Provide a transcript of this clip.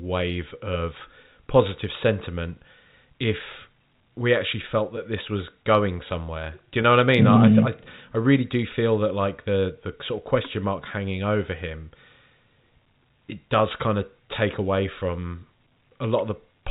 wave of positive sentiment if we actually felt that this was going somewhere. Do you know what I mean? Mm. I, I, I really do feel that like the the sort of question mark hanging over him, it does kind of take away from a lot of the